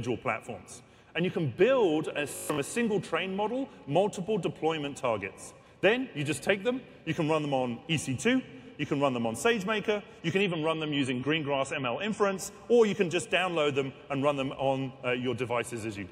platforms. And you can build, a, from a single train model, multiple deployment targets. Then you just take them, you can run them on EC2, you can run them on SageMaker. You can even run them using Greengrass ML inference, or you can just download them and run them on uh, your devices as you